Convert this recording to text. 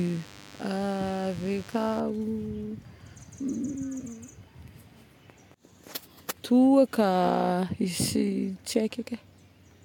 avekao toaka sy tsy haiky eky e!